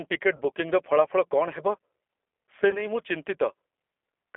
ticket ବୁକିଂର ଫଳାଫଳ କ'ଣ ହେବ, ସେ ମୁଁ ଚିନ୍ତିତ,